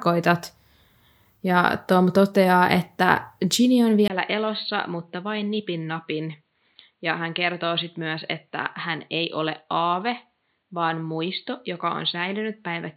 tarkoitat? Ja Tom toteaa, että Ginny on vielä elossa, mutta vain nipin napin. Ja hän kertoo sitten myös, että hän ei ole aave, vaan muisto, joka on säilynyt